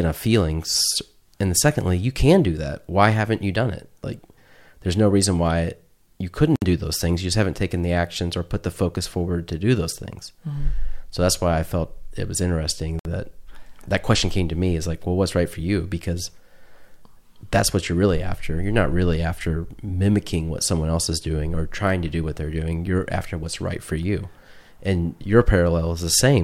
a feelings. And secondly, you can do that. Why haven't you done it? Like, there's no reason why you couldn't do those things. You just haven't taken the actions or put the focus forward to do those things. Mm-hmm. So that's why I felt it was interesting that that question came to me is like, well, what's right for you? Because that's what you're really after. You're not really after mimicking what someone else is doing or trying to do what they're doing. You're after what's right for you. And your parallel is the same.